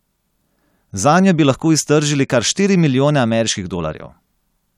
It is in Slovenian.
Zanjo bi lahko iztržili kar štiri milijone ameriških dolarjev.